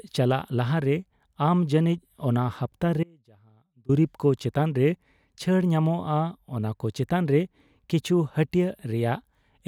ᱪᱟᱞᱟᱜ ᱞᱟᱦᱟᱨᱮ, ᱟᱢ ᱡᱟᱱᱤᱡ ᱚᱱᱟ ᱦᱟᱯᱛᱟᱨᱮ ᱫᱩᱨᱤᱵ ᱠᱚ ᱪᱮᱛᱟᱱ ᱨᱮ ᱪᱷᱟᱲ ᱧᱟᱢᱚᱜ ᱼᱟ ᱚᱱᱟ ᱠᱚ ᱪᱮᱛᱟᱱ ᱨᱮ ᱠᱤᱪᱷᱩ ᱦᱟᱹᱴᱭᱟᱹᱜ ᱨᱮᱭᱟᱜ